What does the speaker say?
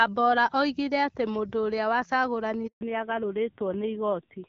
Wambora oigire atĩ mũndũ ũrĩa wacagũranire nĩ agarũrĩtwo nĩ igooti.